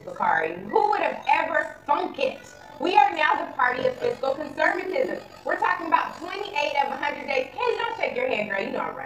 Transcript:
Bakari. Who would have ever thunk it? We are now the party of fiscal conservatism. We're talking about 28 of 100 days. Katie, don't shake your head, girl. You know I'm right.